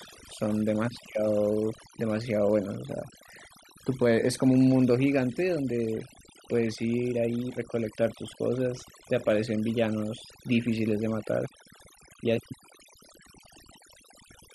son demasiado, demasiado buenos. O sea, tú puedes, es como un mundo gigante donde puedes ir ahí, recolectar tus cosas, te aparecen villanos difíciles de matar. Y así,